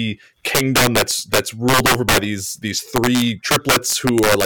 kingdom that's that's ruled over by these these three triplets who are like